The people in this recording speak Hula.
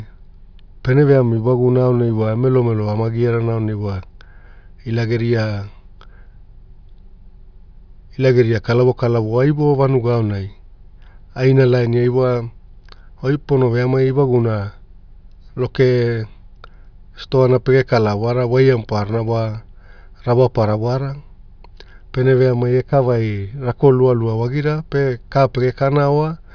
pene veamai ewagumona aonai wa e Melomelo ama giarana aonai wa, ageria kalavo kalavo ai vo o vanuga aonai. Aina lainia wa oi pono veamai ewaguna loke stoana pege kala wara voia maparana wa rawapara wara, pene veamai e kavai rako lua wagira pe ka pege kaa wa